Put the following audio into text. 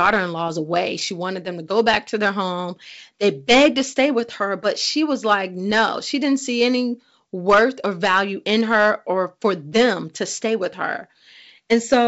daughter-in-laws away. She wanted them to go back to their home. They begged to stay with her, but she was like, "No, she didn't see any worth or value in her or for them to stay with her." And